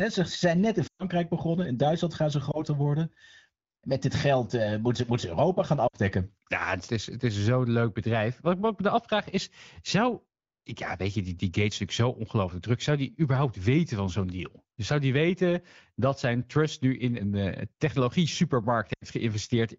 Hè. Ze zijn net in Frankrijk begonnen. In Duitsland gaan ze groter worden. Met dit geld eh, moeten, ze, ze, Europa gaan afdekken. Ja, het is, het is zo'n leuk bedrijf. Wat ik me de afvraag is, zou... Ja, weet je, die, die Gates natuurlijk zo ongelooflijk druk. Zou die überhaupt weten van zo'n deal? Dus zou die weten dat zijn trust nu in een eh, technologie supermarkt heeft geïnvesteerd